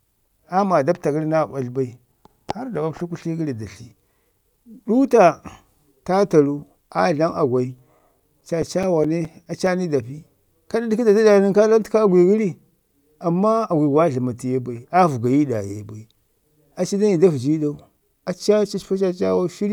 am aa dapta gəri bai naa ɓaɓatl, harr da ɓaɓtli kutli gəri da tli. Duuta, toataru aa dlama agwai, caarawa ne aci aa ni da pi, ka dəgi da dəɗa nən kaa lawan təka agui gəri amma agui gu aa dləmatu ye bai aa vəgayi ɗa ye bai. Aci da ni da vəji ɗau, aci ye a cacpa caraman shirin